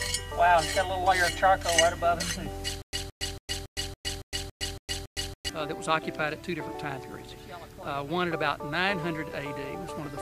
wow, it's got a little layer of charcoal right above it uh, that was occupied at two different time periods. Uh, one at about 900 AD was one of the